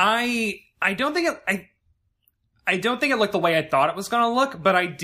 I I don't think it I I don't think it looked the way I thought it was going to look, but I